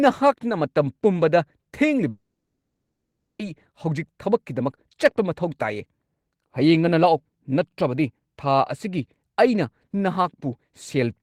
ꯅꯍꯥꯛꯅ ꯃꯇꯝ ꯄꯨꯝꯕꯗ ꯊꯦꯡꯂꯤꯕꯁꯤ ꯑꯩ ꯍꯧꯖꯤꯛ ꯊꯕꯛꯀꯤꯗꯃꯛ ꯆꯠꯄ ꯃꯊꯧ ꯇꯥꯏꯌꯦ! ꯍꯌꯦꯡ ꯉꯟꯅ ꯂꯥꯛꯑꯣ ꯅꯠꯇ꯭ꯔꯕꯗꯤ ꯊꯥ ꯑꯁꯤꯒꯤ ꯑꯩꯅ ꯅꯍꯥꯛꯄꯨ ꯁꯦꯜ